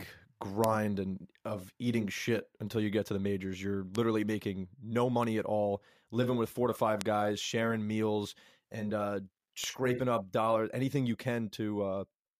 grind and of eating shit until you get to the majors. You're literally making no money at all, living with four to five guys, sharing meals, and uh, scraping up dollars, anything you can to uh,